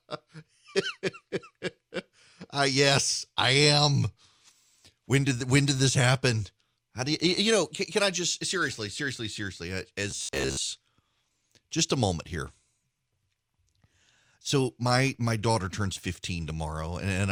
Uh, yes, I am. When did when did this happen? How do you you know? Can, can I just seriously, seriously, seriously? Uh, as as just a moment here. So my my daughter turns 15 tomorrow, and, and,